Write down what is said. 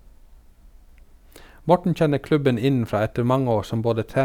Morten kjenner klubben innenfra etter mange år som både